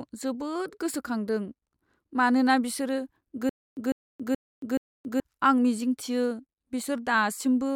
जोबोद गोसोखांदों मानोना बिसोरो आं मिजिंथियो बिसोर दासिमबो